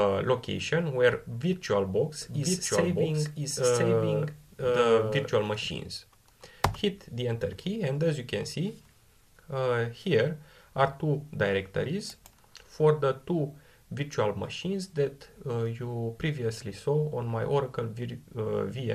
uh, location where VirtualBox is saving uh, the virtual machines. Hit the enter key and as you can see, uh, here are two directories for the two virtual machines that uh, you previously saw on my Oracle vir uh, VM